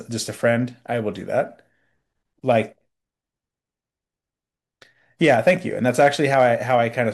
just a friend, I will do that. Like Yeah, thank you. And that's actually how I how I kind of